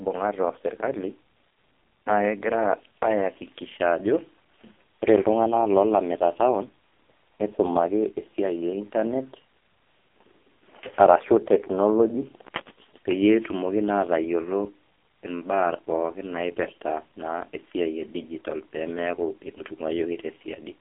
ibung'ate osirkali, naa kegira aakikisha ajo ore iltung'anak oolamita taon, nisumaki esiai e internet arashu technology peyie etumoki naa atayiolo imbaa pookin naipirta naa esiai e digital peemeeku ketunkayieki tesiadi.